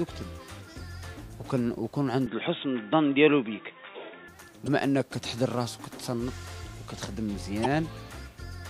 وكتب وكن وكون عند الحسن الظن ديالو بيك مهما انك كتحضر راسك وكتصنف وكتخدم مزيان